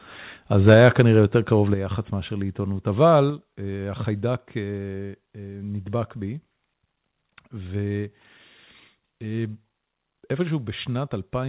אז זה היה כנראה יותר קרוב ליח"צ מאשר לעיתונות. אבל אה, החיידק אה, אה, נדבק בי, ואיפשהו בשנת